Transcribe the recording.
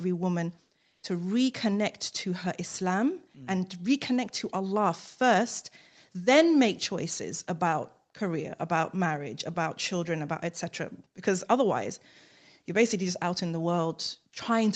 woman to reconnect to her Islam mm. and reconnect to Allah first, then make choices about career, about marriage, about children, about etc. Because otherwise, you're basically just out in the world trying